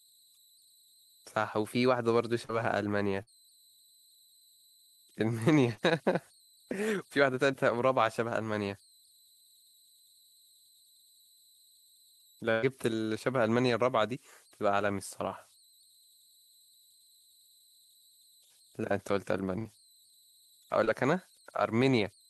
صح وفي واحدة برضو شبه المانيا المانيا وفي واحدة تالتة ورابعة شبه المانيا لو جبت ال- شبه المانيا الرابعة دي تبقى عالمي الصراحة لا انت قلت المانيا اقول لك انا ارمينيا